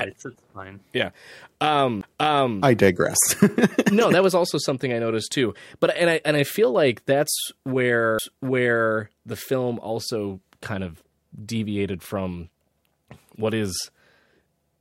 it's, it's fine. yeah, um, I digress. no, that was also something I noticed too. But and I and I feel like that's where the film also kind of deviated from what is